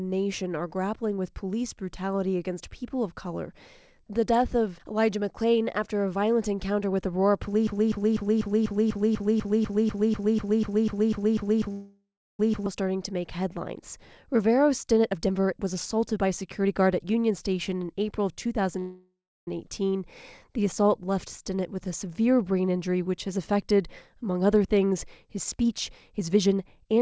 nation are grappling with police brutality against people of color the death of Elijah McClain after a violent encounter with Aurora police starting to make headlines. Rivero Stinnett of Denver was assaulted by a security guard at Union Station in April of 2018. The assault left Stinnett with a severe brain injury, which has affected, among other things, his speech, his vision, and